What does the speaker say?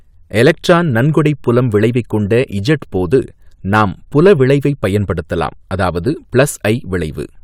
Electron நன்கொடை புலம் விளைவைக் கொண்ட இஜட் போது நாம் புல விளைவைப் பயன்படுத்தலாம் அதாவது பிளஸ் ஐ விளைவு.